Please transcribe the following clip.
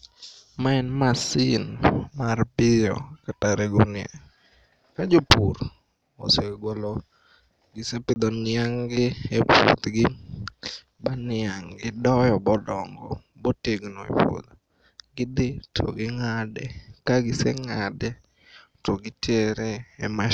Ma en masin mar biyo kata rego niang'.Ka jopur osegolo, gisepidho niang'gi e puothgi ba niang' gidoyo bodongo botegno e puodho gidhi to ging'ade kagiseng'ade to gitere e